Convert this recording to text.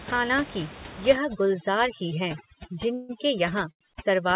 हालाँकि, यह गुलज़ार ही हैं, जिनके यहाँ, सर्वाधिक